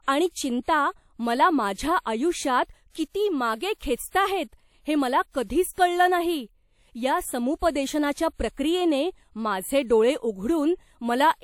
आणि चिंता मला माझ्या आयुष्यात किती मागे खेचताहेत हे मला कधीच कळलं नाही. या समुपदेशनाच्या प्रक्रियेने माझे डोळे उघडून मला